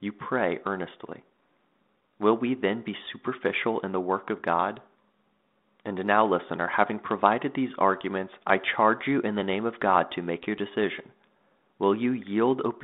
you pray earnestly. Will we then be superficial in the work of God? And now, listener, having provided these arguments, I charge you in the name of God to make your decision. Will you yield